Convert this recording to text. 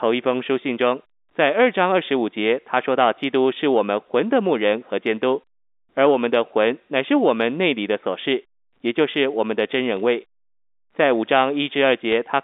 头一封书信中。在二章二十五节，他说到基督是我们魂的牧人和监督，而我们的魂乃是我们内里的所事，也就是我们的真人位。在五章一至二节，他